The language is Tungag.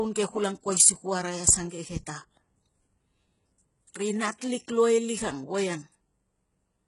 ta ri